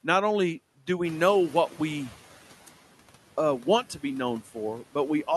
not only do we know what we uh, want to be known for, but we